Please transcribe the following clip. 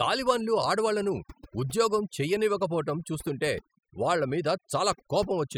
తాలిబాన్లు ఆడవాళ్లను ఉద్యోగం చేయనివ్వకపోవటం చూస్తుంటే, వాళ్ళమీద చాలా కోపమొచ్చింది.